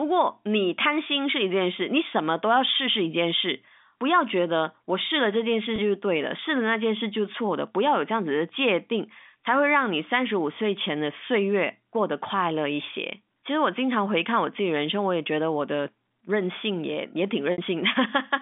过，你贪心是一件事，你什么都要试是一件事。不要觉得我试了这件事就是对的，试了那件事就是错的。不要有这样子的界定，才会让你三十五岁前的岁月过得快乐一些。其实我经常回看我自己人生，我也觉得我的任性也也挺任性的。